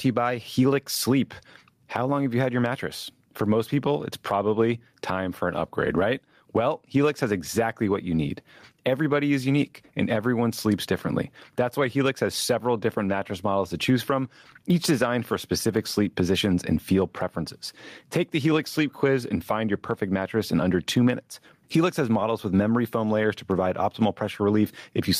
to you by Helix Sleep. How long have you had your mattress? For most people, it's probably time for an upgrade, right? Well, Helix has exactly what you need. Everybody is unique and everyone sleeps differently. That's why Helix has several different mattress models to choose from, each designed for specific sleep positions and feel preferences. Take the Helix sleep quiz and find your perfect mattress in under two minutes. Helix has models with memory foam layers to provide optimal pressure relief if you